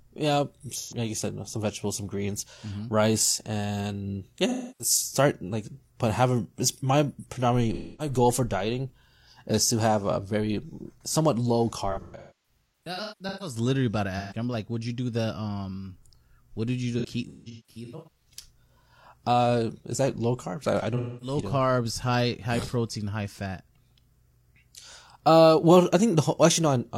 yeah, like you said, some vegetables, some greens, mm-hmm. rice, and yeah, just start like but have a. It's my predominantly goal for dieting is to have a very somewhat low carb diet. Yeah, that's what I was literally about to ask. I'm like, would you do the um, what did you do? Ke- would you do keto? Uh, is that low carbs? I, I don't keto. carbs, high high protein, high fat. Uh, well, I think the whole actually on